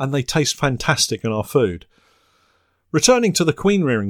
and they taste fantastic in our food. Returning to the queen rearing